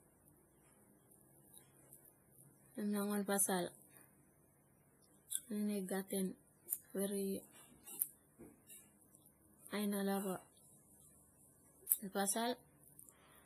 nem languan pasal ane nei garten veri ai na lava pasal